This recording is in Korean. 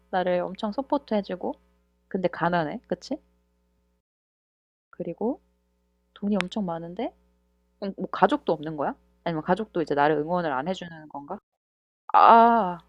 나를 엄청 서포트해주고, 근데 가난해. 그치? 그리고 돈이 엄청 많은데, 음, 뭐 가족도 없는 거야? 아니면 가족도 이제 나를 응원을 안 해주는 건가? 아,